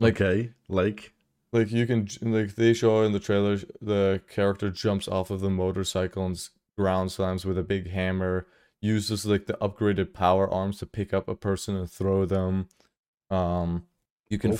okay, like like you can like they show in the trailer the character jumps off of the motorcycle and ground slams with a big hammer. Uses like the upgraded power arms to pick up a person and throw them. Um, you can okay.